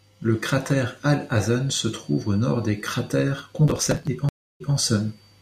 Le cratère Alhazen se trouve au nord des cratères Condorcet et Hansen.